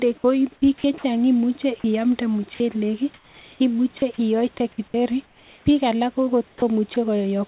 ko imuche iamdee muchelek, imuche iyotee githeri. Bik alak komuche koyoe